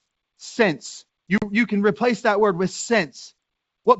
since. You, you can replace that word with since. What